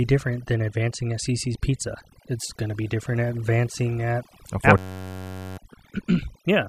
different than advancing at CC's Pizza. It's going to be different advancing at a Fortune yeah.